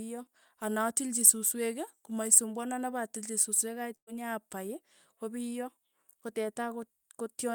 ana atilchi susweek ii, komaisumbwana napatilchi suswek aitu nyapai, ko piyo, ko teta ko tyondo